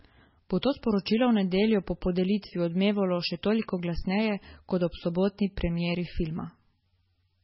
Bo to sporočilo v nedeljo po podelitvi odmevalo še toliko glasneje kot ob sobotni premieri filma?